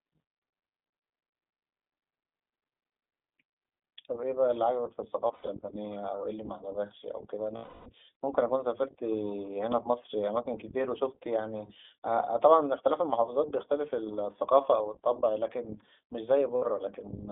طب ايه بقى اللي عجبك في الثقافة الألبانية أو ايه اللي ما عجبكش أو كده أنا ممكن أكون سافرت هنا في مصر أماكن كتير وشفت يعني آه، آه، طبعا اختلاف المحافظات بيختلف الثقافة أو الطبع لكن مش زي بره لكن